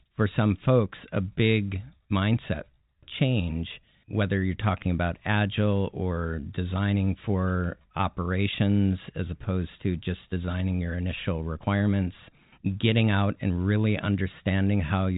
for some folks, a big mindset change, whether you're talking about agile or designing for operations as opposed to just designing your initial requirements getting out and really understanding how